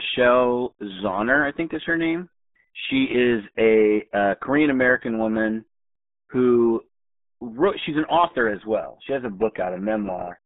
Michelle Zauner, I think is her name. She is a, a Korean American woman who wrote, she's an author as well. She has a book out, a memoir,